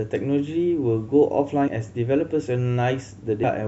technology will go offline as developers analyse the data and